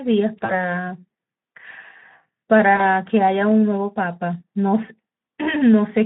días para, para que haya un nuevo papa. No, s- no sé